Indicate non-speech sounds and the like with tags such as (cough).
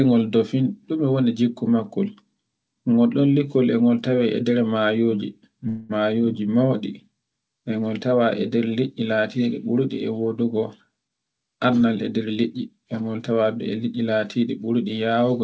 dolphin, ɗume woni gikku makkol. (noise) Ngol ɗon likko e kol tawe e nder mayoji, mayoji mauɗi. E ngol tawa e nder liɗɗi latiɗi ɓurdi e wodugo anndal e nder liɗɗi, nde bo tawa leɗɗi latiɗi ɓurɗi (noise) yawugo